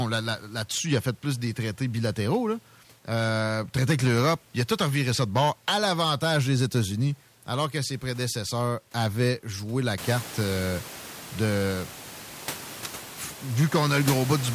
là-dessus, là, il a fait plus des traités bilatéraux. Là. Euh, traité avec l'Europe, il a tout reviré ça de bord à l'avantage des États-Unis, alors que ses prédécesseurs avaient joué la carte euh, de vu qu'on a le gros bout du